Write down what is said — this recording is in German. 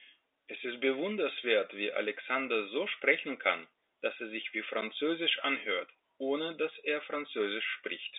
Es ist bewundernswert, wie Alexander so sprechen kann, dass es sich wie französisch anhört, ohne dass er französisch spricht.